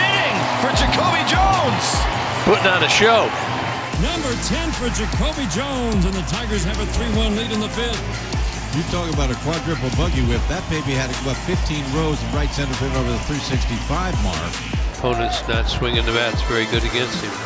Jacoby Jones putting on a show. Number 10 for Jacoby Jones, and the Tigers have a 3-1 lead in the fifth. You talk about a quadruple buggy whip. That baby had to go up 15 rows of right center field over the 365 mark. Opponent's not swinging the bats very good against him.